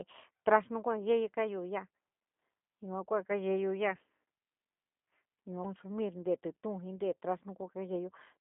transnu yekayo ya´a yua kua kayeeyo yaa, consumir te titu jii te´e hosnou yua kuu kayeeyou